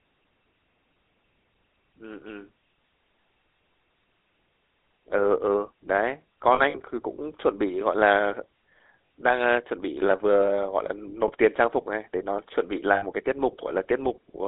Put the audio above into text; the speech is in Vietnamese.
ừ, ừ, ừ, ừ, đấy. Con anh thì cũng chuẩn bị gọi là đang ờ, chuẩn bị là vừa gọi là nộp tiền trang phục này để nó chuẩn bị làm tiết mục gọi là tiết mục